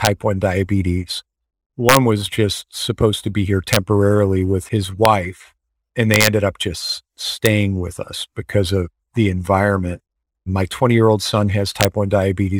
type 1 diabetes. One was just supposed to be here temporarily with his wife, and they ended up just staying with us because of the environment. My 20 year old son has type 1 diabetes